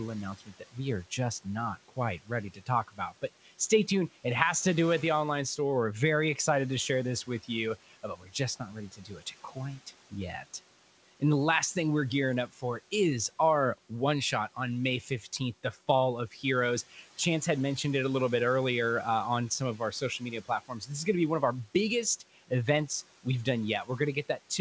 announcement that we are just not quite ready to talk about, but stay tuned. It has to do with the online store. We're very excited to share this with you, uh, but we're just not ready to do it quite yet. And the last thing we're gearing up for is our one shot on May 15th, The Fall of Heroes. Chance had mentioned it a little bit earlier uh, on some of our social media platforms. This is going to be one of our biggest events we've done yet. We're going to get that tip